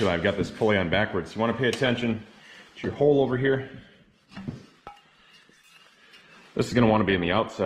I've got this pulley on backwards. You wanna pay attention to your hole over here. This is gonna to wanna to be on the outside